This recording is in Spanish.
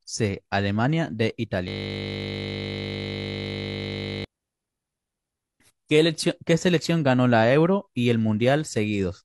C. Alemania, D. Italia. ¿Qué elección- qué selección ganó la Euro y el Mundial seguidos?